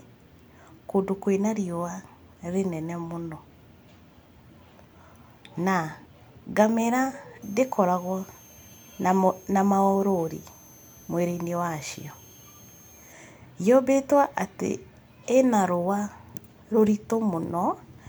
kũndũ kwĩna riũa rĩnene mũno, na ngamĩra ndĩkoragwo ĩna maũrũri mwĩrĩ-inĩ wacio. Yũmbĩtwo atĩ ĩna rũa rũritũ mũno